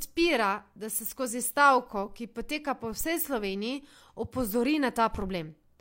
Podpira, da se skozi stavko, ki poteka po vsej Sloveniji, opozori na ta problem.